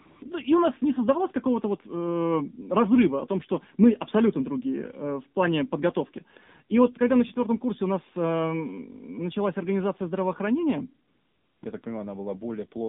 Ну, и у нас не создавалось какого-то вот э, разрыва о том, что мы абсолютно другие э, в плане подготовки. И вот когда на четвертом курсе у нас э, началась организация здравоохранения, я так понимаю, она была более